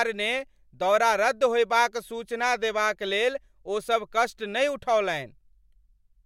कारणेँ दौरा रद्द होयबाक सूचना देबाक लेल ओ सभ कष्ट नहि उठौलनि।